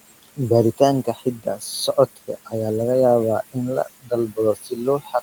Baaritaanka hidda-socodka ayaa laga yaabaa in la dalbado si loo